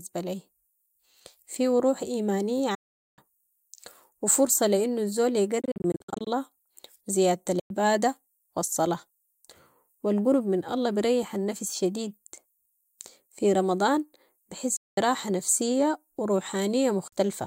لي، فيهو روح إيمانية و فرصة لي انو الزول يقرب من الله و زيادة العبادة و الصلاة و القرب من الله بريح النفس شديد، في رمضان بحس براحة نفسية و روحانية مختلفة،